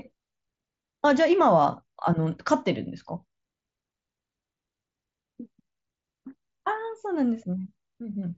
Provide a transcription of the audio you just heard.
え、あ、じゃあ今は、あの、飼ってるんですかああー、そうなんですね。うんうん。